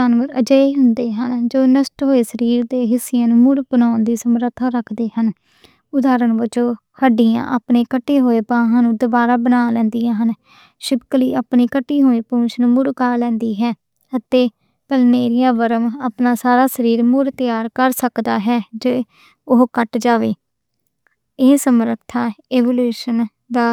جانور موجود ہن جو نَشٹ ہوئے شریر دے حصّے مُڑ بنا سکدے ہن۔ جِویں ستارہ مچھلی اپنے کٹے ہوئے بانہاں مُڑ بنا لَندی ہے۔ چھپکلی اپنی کٹی ہوئی پونچھ مُڑ اُگا لَندی ہے۔ اتے پلینریا ورم اپنا سارا شریر مُڑ تیار کر سکدا ہے، جو اوہ کٹ جاون۔ ایہ سمرتھا ایوولوشن دا